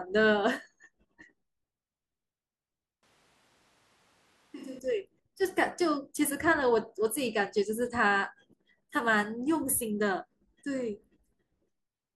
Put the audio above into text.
的，对对对，就感就其实看了我我自己感觉就是他他蛮用心的，对，